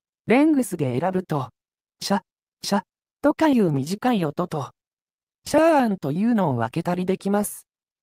レングスで選ぶと、シャ、シャ、とかいう短い音と、シャーンというのを分けたりできます。